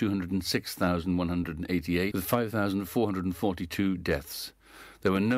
206,188, with 5,442 deaths. There were no